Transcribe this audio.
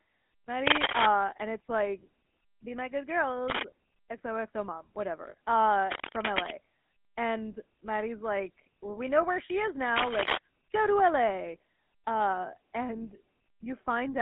Mattie, uh, and it's like, "Be my good girls, XOXO mom, whatever." Uh, from LA, and Mattie's like, well, "We know where she is now. Let's go to LA." Uh, and you find